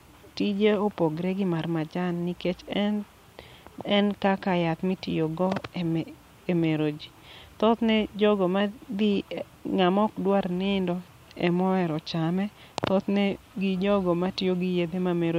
tije opogre gi mar majan nikech en, en kaka yath mitiyogo eme e mero ji. Thothne jogo ma dhi e ng'amok dwar nindo, emo hero chame. Thothne gi jogo ma tiyo gi yedhe ma mero